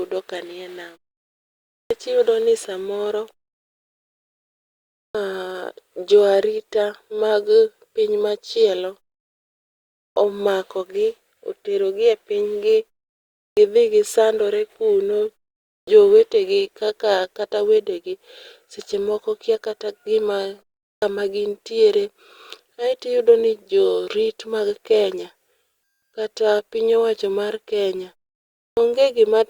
yudo kani e nam nikech iyudo ni samoro , jo arita mag piny machielo omako gi otero gi e piny gi gidhi gisandore kuno. Jowetegi kaka kata wede gi seche moko kia kata gima kama gintiere. Kaeto iyudo ni jorit mag kenye kata piny owacho mar kenya onge gima